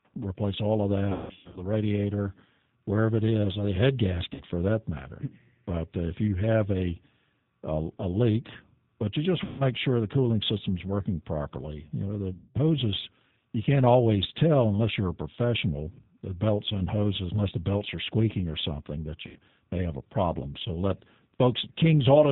replace all of that, uh, the radiator, wherever it is, or the head gasket for that matter. But uh, if you have a a, a leak, but you just make sure the cooling system's working properly. You know, the, hoses, you can't always tell unless you're a professional, the belts and hoses, unless the belts are squeaking or something, that may have a problem. So let folks at King's Auto